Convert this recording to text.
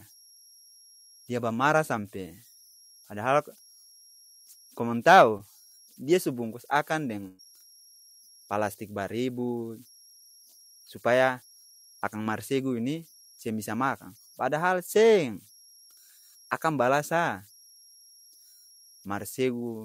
Dia bamarah sampe. Padahal komong tau, dia su bungkus akang deng palastik baribut, supaya akang marsegu ini seng bisa makang. Padahal seng, akang bala sa. Marsegu,